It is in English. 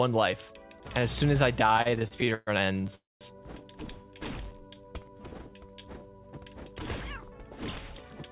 one life. And as soon as I die, the speed run ends.